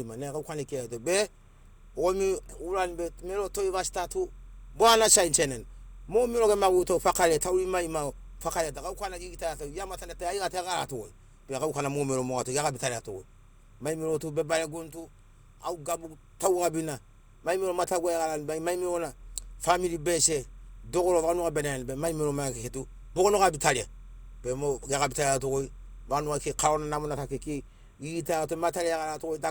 nai gaukana ikiraritogoi be gomi gurani be mero toi vasi ta to bogono saini senagi mo mero emagurito fakarai tauri imaima o fakarai tu gaukana gigitaiato gia matana tu aiga tu egaraiato goi be gaukana mo mero moga tu gegabifariato goi mai mero tu bebaregoni tu au gabugu taugabina mai mero mataguai egarani mai merona family bese dogoro vanuga be nariani be mai mero maiga kekei tu bogono gabitaria be mo gegabitariato goi vanugai kekei karona namona ta kekei gigitaiato matarai egaraiato goi